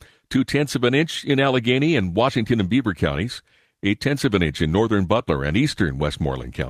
Two tenths of an inch in Allegheny and Washington and Beaver counties. Eight tenths of an inch in northern Butler and eastern Westmoreland